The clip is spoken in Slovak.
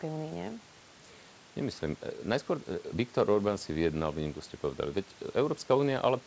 únii, nie? Nemyslím. E, najskôr e, Viktor Orbán si vyjednal výnimku, ste povedali. Veď e, Európska únia ale